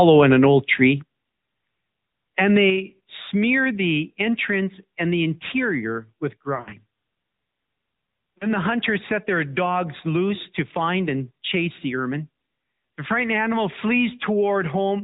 in an old tree. And they smear the entrance and the interior with grime. Then the hunters set their dogs loose to find and chase the ermine. The frightened animal flees toward home,